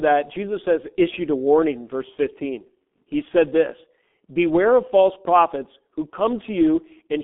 that, Jesus has issued a warning, verse 15. He said this Beware of false prophets who come to you in